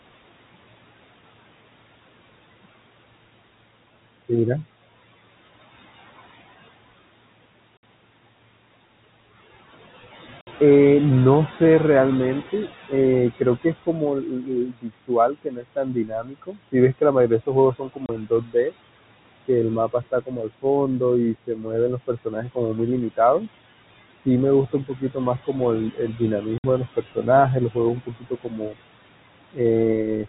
mira Eh, no sé realmente, eh, creo que es como el el visual que no es tan dinámico. Si ves que la mayoría de esos juegos son como en 2D, que el mapa está como al fondo y se mueven los personajes como muy limitados. Sí me gusta un poquito más como el, el dinamismo de los personajes, los juegos un poquito como eh,